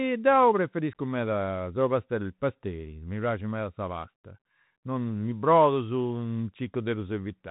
Deu preferiscu meda seu pasta pasteri, mi praxit meda sa pasta. I' brodus circu de ddus evitai